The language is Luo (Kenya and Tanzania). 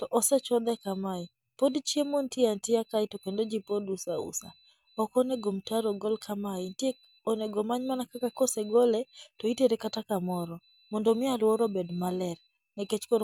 to osechodhe kamae pod chiemo nitie atiea kae to kendo ji pod uso ausa. Ok onego mtaro ogol kamae nitie onego omany mana kaka ka osegole to itere kata kamoro mondo mi alwora obed maler. Nikech koro